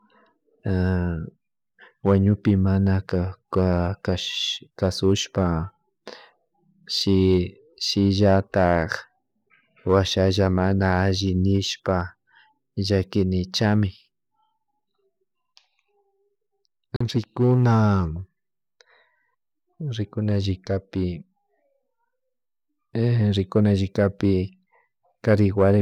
wañukpi mana kakash kasushpa sillatak washalla mana alli nishpa llakinichami, rikuna rina alli kakapi rikuna alli kakapi kari warmi